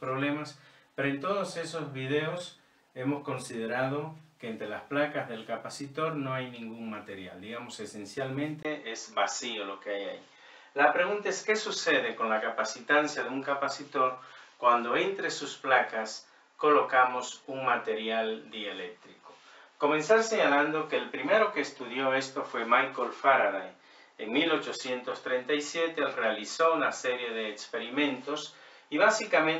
problemas, pero en todos esos videos hemos considerado que entre las placas del capacitor no hay ningún material, digamos esencialmente es vacío lo que hay ahí. La pregunta es qué sucede con la capacitancia de un capacitor cuando entre sus placas colocamos un material dieléctrico. Comenzar señalando que el primero que estudió esto fue Michael Faraday. En 1837 él realizó una serie de experimentos y básicamente